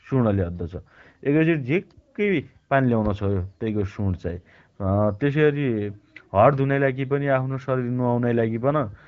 सुणले अद्दो छ । एकैचोटी झिक्कै पानी ल्याउनो छ तैको सुँण चाहीँ । अँ तसैअरि हण धुनाइ लागि पनि आफ्नो शरिर नुहाउनाइ लागि पन